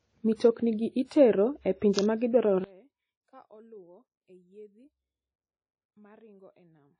Mitokni gi itero e pinje ma gidwarore ka oluwo e yiedhi ma ringo e nam.